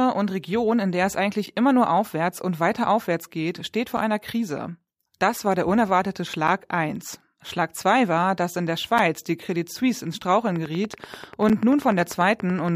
und Region, in der es eigentlich immer nur aufwärts und weiter aufwärts geht, steht vor einer Krise. Das war der unerwartete Schlag 1. Schlag 2 war, dass in der Schweiz die Credit Suisse ins Straucheln geriet und nun von der zweiten und